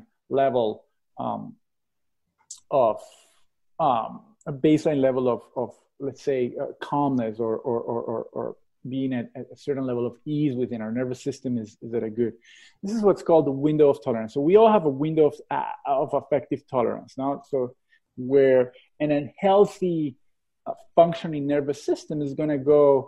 level um, of um, a baseline level of, of let's say uh, calmness or, or, or, or, being at, at, a certain level of ease within our nervous system is, is at a good this is what's called the window of tolerance so we all have a window of, uh, of affective tolerance now so where an unhealthy uh, functioning nervous system is going to go